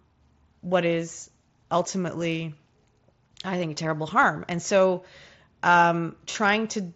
what is ultimately, I think, terrible harm. And so um, trying to